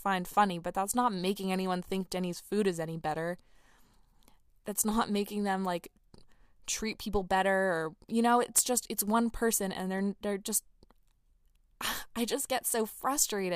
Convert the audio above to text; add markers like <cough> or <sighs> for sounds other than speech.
find funny, but that's not making anyone think Denny's food is any better. That's not making them like treat people better or you know it's just it's one person and they're they're just <sighs> I just get so frustrated